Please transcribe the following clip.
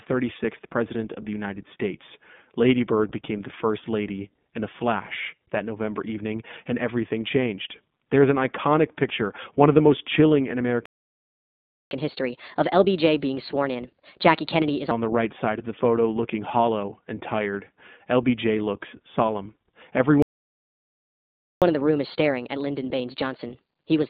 36th President of the United States. Lady Bird became the First Lady in a flash that November evening, and everything changed. There's an iconic picture, one of the most chilling in American history, of LBJ being sworn in. Jackie Kennedy is on the right side of the photo looking hollow and tired. LBJ looks solemn. Everyone in the room is staring at Lyndon Baines Johnson. He was